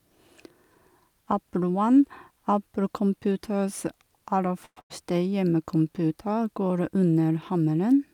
Apple 1, Apple Computers' aller første hjemmecomputer, går under hammeren.